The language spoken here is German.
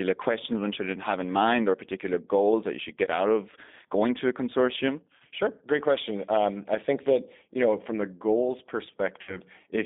questions one should have in mind, or particular goals that you should get out of going to a consortium? Sure, great question. Um, I think that you know, from the goals perspective, if